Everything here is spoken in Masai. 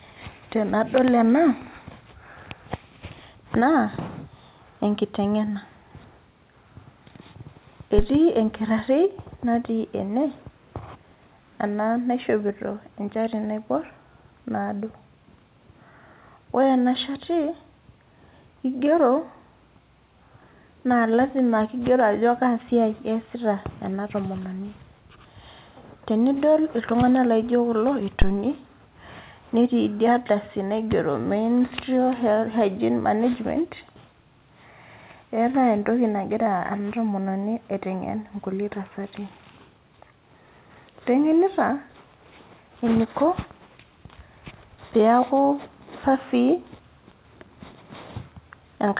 tenadol ena, naa, enkiteng'ena. Etii enkitarri natii ene, ena naishopito enchati naibor, naado. Ore ena shati, kigero, na lasima kigero ajo kasiai eesita ena tomononi. Tenidol iltung'anak laijo kulo etoni, netii idia ardasi naigero menstrual hygiene management, eetae entoki nagira ena tomononi aiteng'en inkulie tasati. Iteng'enita, eniko peku safii,